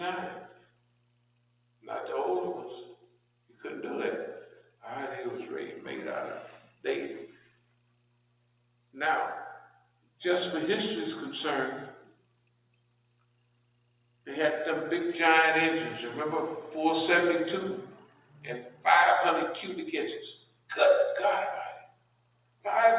not the older ones. You couldn't do that. All right, it was made out of date. Now, just for history's concern, they had them big giant engines, remember 472 and 500 cubic inches. Good God Almighty.